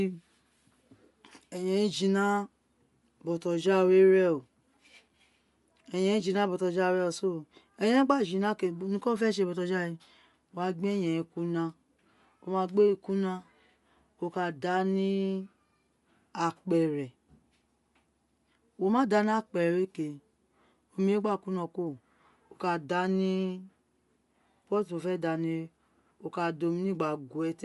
ẹyẹn ji na bọjọghawe reno eyen jina bọjọghawe rẹn o so ẹyẹn wé gba jina ké niko wo fe sé bọjọ ghawe wo wa gbé è ẹyẹn wé kuri una wo ma gbé è kuri una wo ka da ni akpẹrẹ wo ma da ni akpẹrẹ wé ké omi wé gba kuri inọ wo ka da ni pot ti wo fe da ni wé wo ka da omi ni wa guė